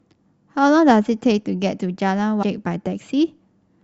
how long does it take to get to Jalan Wajek by taxi